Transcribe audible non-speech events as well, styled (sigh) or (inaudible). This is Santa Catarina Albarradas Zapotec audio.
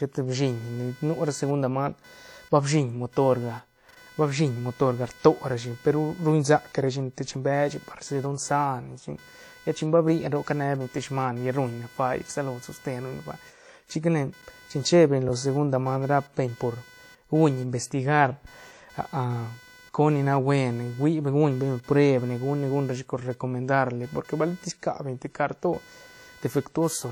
shet bshiñ di ne nu ra segunda man ba bshiñ motorga- ba bshiñ motorga rto rashi pe ru ruñ sac rashi ne te chen beche parsi don sana chic lla chin ba brine ne roc cane beñ te sman ya ruñ ne fai rsa lo soste ne ruñne fai chic ca ne chin che beñ lo segunda man rap beñ por guñ investigar (hesitation) con ni nac buen ne hui beñ guñ beñ preeb ne guñ-guñ rashi recomendar li porque ba li tis ca beñ te car to defectuoso